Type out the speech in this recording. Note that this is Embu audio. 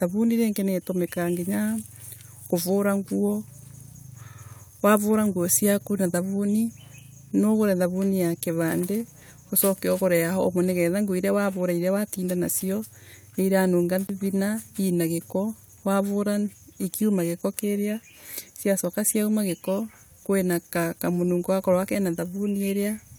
Thavuni ringi ni itumikaga nginya kuvura nguo. wavura nguo ciaku na thavuni, na ugure thavuni ugure ya omo nigetha nguo iria watinda nacio, ina nthithina, ina giiko. Wavura ciume giko kiria, cia coka kuuma giiko kwina kamunungo gakoragwa kena thavuni iria.